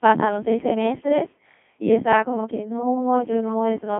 Pasaron seis semestres y yo estaba como que, no, yo no, esto no